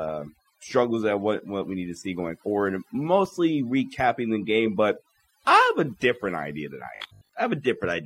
struggles at, what what we need to see going forward. Mostly recapping the game, but I have a different idea tonight. I have a different idea